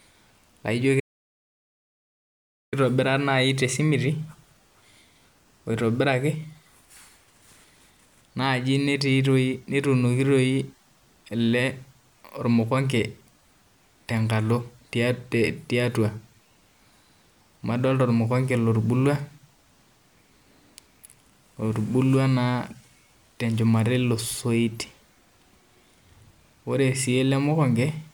laijo kitobira nai tesimiti oitobiraki naji netuunoki toi ormukonde tenkalo tiatua amu adolta ormukonde otubulua na tenchumata elesoit na ore ele mukonde